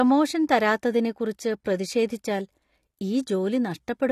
promotion‍ തരാത്തതിനെക്കുറിച്ച് പ്രതിഷേധിച്ചാല്‍ ഈ ജോലി നഷ്ടപ്പെടുമോ